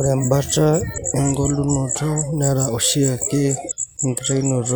Ore embaata engelunoto nera oshiake enkitainoto